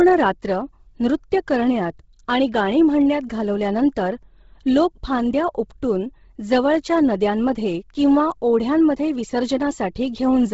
रात्र नृत्य करण्यात आणि गाणी म्हणण्यात घालवल्यानंतर, लोक फांद्या उपटून जवळच्या नद्यांमध्ये किंवा ओढ्यांमध्ये विसर्जनासाठी घेऊन